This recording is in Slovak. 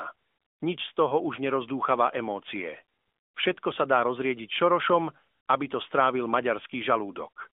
Nič z toho už nerozdúchava emócie. Všetko sa dá rozriediť Šorošom, aby to strávil maďarský žalúdok.